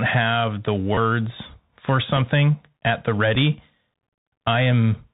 have the words for something at the ready, I am